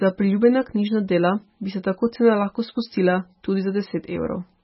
Za priljubljena knjižna dela bi se tako cena lahko spustila tudi za deset evrov.